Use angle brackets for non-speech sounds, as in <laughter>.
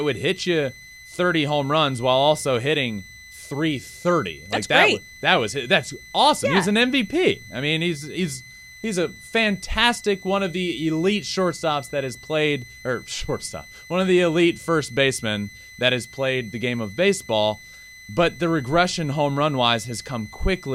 would hit you 30 home runs while also hitting 330. Like that's that, great. that was that's awesome. Yeah. He's an MVP. I mean, he's he's he's a fantastic one of the elite shortstops that has played or <laughs> shortstop, one of the elite first basemen that has played the game of baseball but the regression home run wise has come quickly.